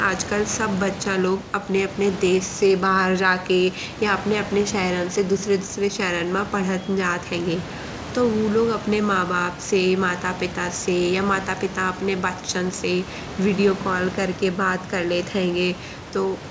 आजकल सब बच्चा लोग अपने अपने देश से बाहर जाके या अपने अपने शहरन से दुसरे दुसरे शहरन मा पहुँच जात हेगे। तो ऊ लोग अपने माँ-बाप से माता-पिता से या माता-पिता अपने बच्चन से वीडियो कॉल करके बात कर लेत हेन्गे। तो